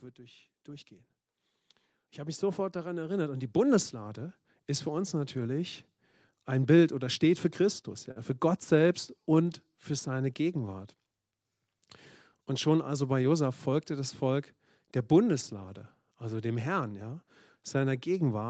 wird durch, durchgehen. Ich habe mich sofort daran erinnert. Und die Bundeslade ist für uns natürlich ein Bild oder steht für Christus, ja, für Gott selbst und für seine Gegenwart. Und schon also bei Josef folgte das Volk der Bundeslade, also dem Herrn, ja, seiner Gegenwart.